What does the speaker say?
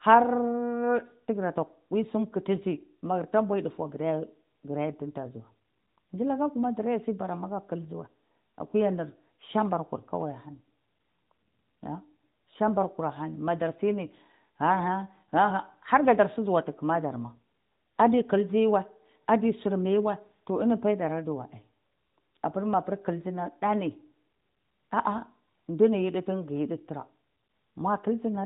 Har tigra sun kitigi ma girta mbwai dufu wai gire dintaci wai ndilaka kawa dareci bara ka kildiciwai akuya kurnir sambarji kowai sambarkur kowai ahani madarsini harkadar susuwati kmadarma adi kildzi wawai adi surmiye wai toh ini paidar ma adiwaai apir mapir kildzi nam dani ndini yidi tinheh ghi yidi tirya makildzi